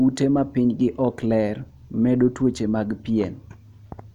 ute mapinygi okler medo tuoche mag pien